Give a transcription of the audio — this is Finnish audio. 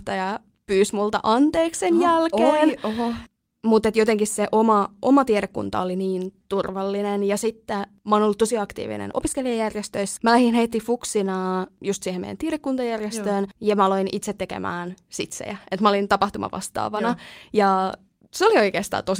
pyysi multa anteeksi sen oh, jälkeen. Oi, oho. Mutta jotenkin se oma, oma tiedekunta oli niin turvallinen. Ja sitten mä oon ollut tosi aktiivinen opiskelijajärjestöissä. Mä lähdin heti fuksina just siihen meidän tiedekuntajärjestöön. Joo. Ja mä aloin itse tekemään sitsejä. Et mä olin tapahtumavastaavana. Ja se oli oikeastaan tosi